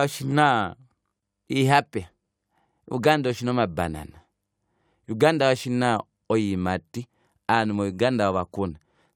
oshina oihape uganda oshina omabanana uganda oshina oyiimati ovanhu mo uganda ovakuna